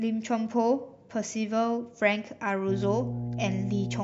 Lim Chuan Poh Percival Frank Aroozoo and Lim Chong